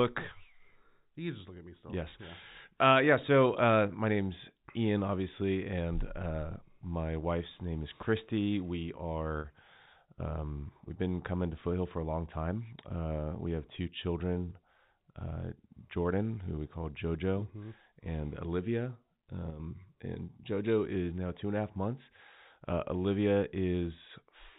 look. You just look at me still. Yes. Yeah. Uh, yeah so uh, my name's Ian, obviously, and uh, my wife's name is Christy. We are um, we've been coming to Foothill for a long time. Uh, we have two children, uh, Jordan, who we call Jojo, mm-hmm. and Olivia. Um, and Jojo is now two and a half months. Uh, Olivia is